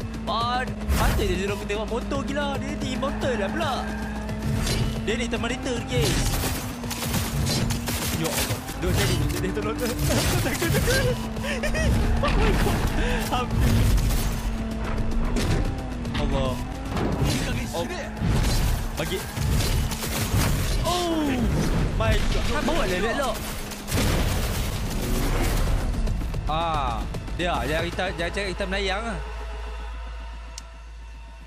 Pan, pancik dia suruh aku tembak motor gila. Dia ni tinggi motor dah pula. Dia ni teman kita, guys. Yo, Duh, jadi. Dia tolong. Takut, takut. Oh my god. Hampir. Allah. Oh. Bagi. Oh. My god. Apa buat lelak lo? Ah, dia dia kita dia cakap kita melayang ah.